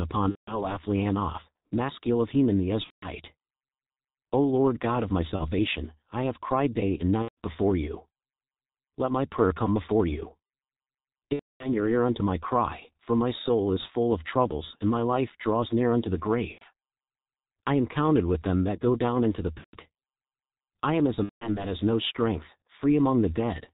upon Mahalath Leannoth, Maskil of Heman the Ezrahite. O Lord God of my salvation, I have cried day and night before you. Let my prayer come before you. ear unto my cry, for my soul is full of troubles, and my life draws near unto the grave. I am counted with them that go down into the pit. I am as a has no strength, free among the dead,